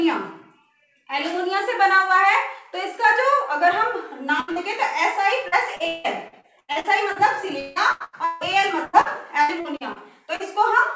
aluminium से बना हुआ है तो इसका जो अगर हम नाम देखें तो S I plus A L S I मतलब सिलिका एल्युमोनिया तो इसको हम